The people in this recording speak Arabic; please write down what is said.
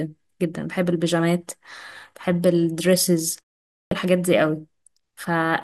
جدا بحب البيجامات بحب الدريسز الحاجات دي قوي فلازم